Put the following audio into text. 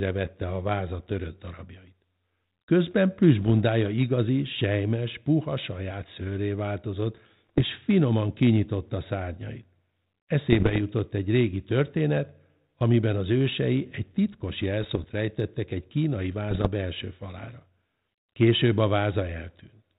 vette a váza törött darabjait. Közben plüsbundája igazi, sejmes, puha saját szőré változott, és finoman kinyitotta szárnyait. Eszébe jutott egy régi történet, amiben az ősei egy titkos jelszót rejtettek egy kínai váza belső falára. Később a váza eltűnt.